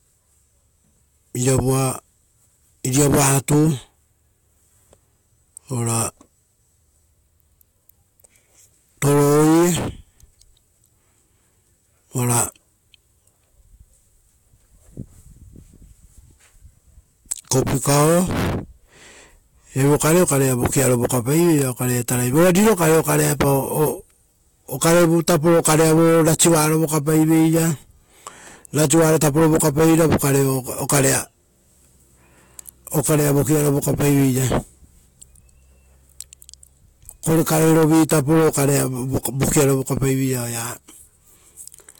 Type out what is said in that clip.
Ira vua iriavua atuu, ora toroii, ora kopikao, evo kare okarea vokiare vokapai veira okare ia tarai paviei. Vokare riro kare epao, okare rovu taporo okarea vo rasiuro voka pai veira. Rasiuaro taporo voka paiveira vokareo okarea okarea vokiaro voka paiveira. Kore kare rovi taparo okarea vikiaro voka paiveira-oeia